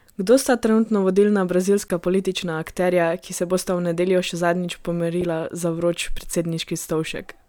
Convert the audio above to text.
Kdo sta trenutno vodilna brazilska politična akterja, ki se bosta v nedeljo še zadnjič pomerila za vroč predsedniški stolček?